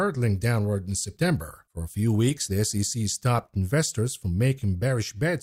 hurtling downward in September. For a few weeks, the SEC stopped investors from making bearish bets